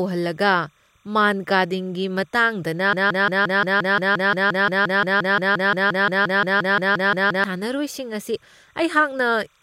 ꯇꯧꯍꯜꯂꯒ ꯃꯥꯟꯀꯥꯗꯤꯡꯒꯤ ꯃꯇꯥꯡꯗꯅ ꯁꯥꯟꯅꯔꯣꯏꯁꯤꯡ ꯑꯁꯤ ꯑꯩꯍꯥꯛꯅ